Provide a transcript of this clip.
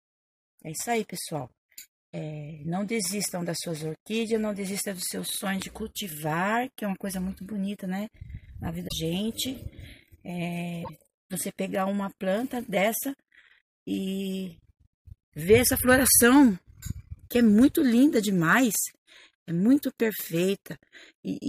É isso aí, pessoal. É, não desistam das suas orquídeas, não desista dos seus sonhos de cultivar, que é uma coisa muito bonita, né? Na vida gente. É, você pegar uma planta dessa e ver essa floração que é muito linda demais, é muito perfeita e,